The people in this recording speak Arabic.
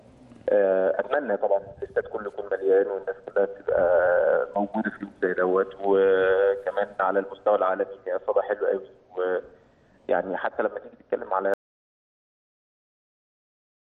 آه، اتمنى طبعا الاستاد كله يكون مليان والناس كلها تبقى موجوده في يوم زي دوت وكمان على المستوى العالمي هي حلو حلوه قوي يعني حتى لما تيجي تتكلم على